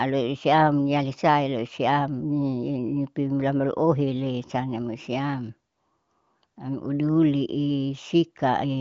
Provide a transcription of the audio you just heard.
aloisiam nialisa eloisiam nipimulaman ohili siam amoi siam au uliuli i sika i